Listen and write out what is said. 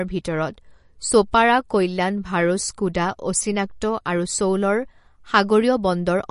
ভিতৰত ছোপাৰা কল্যাণ ভাৰুচ কুদা অচিনাক্ত আৰু চৌলৰ সাগৰীয় বন্দৰ